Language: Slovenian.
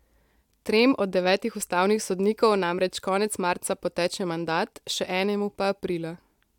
Trem od devetih ustavnih sodnikov namreč konec marca poteče mandat, še enemu pa aprila.